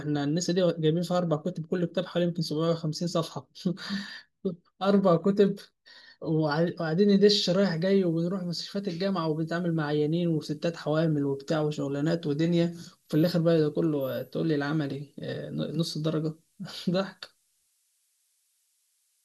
احنا الناس دي جايبين فيها اربع كتب كل كتاب حوالي يمكن 750 صفحه اربع كتب وقع- وقاعدين ندش رايح جاي وبنروح مستشفيات الجامعة وبنتعامل مع عيانين وستات حوامل وبتاع وشغلانات ودنيا وفي الآخر بقى ده كله آه، تقول لي العملي آه، نص الدرجة ضحك